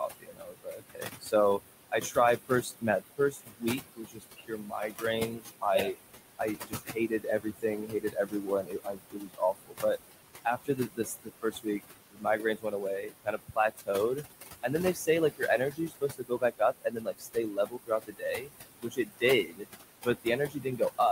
coffee. And I was like, okay. So I tried first. Matt, first week was just pure migraines. I I just hated everything, hated everyone. It, I, it was awful. But after the, this the first week the migraines went away kind of plateaued and then they say like your energy is supposed to go back up and then like stay level throughout the day which it did but the energy didn't go up it